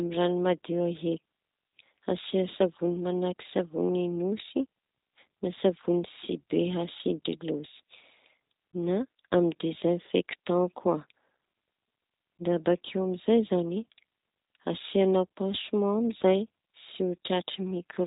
amy raño madio eky. Asia savoñy mañahaky savoñy nosy na savoñy tsy beasidry loatsy na amy dezaifekta koa. Da bakeo amizay zañy asiañao pasiman amizay tsy ho tratsy mikraoby.